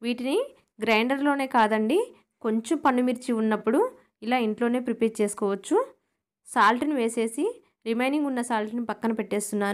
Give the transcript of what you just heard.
వీటిని గ్రైండర్లోనే కాదండి కొంచెం మిర్చి ఉన్నప్పుడు ఇలా ఇంట్లోనే ప్రిపేర్ చేసుకోవచ్చు సాల్ట్ని వేసేసి రిమైనింగ్ ఉన్న సాల్ట్ని పక్కన పెట్టేస్తున్నాను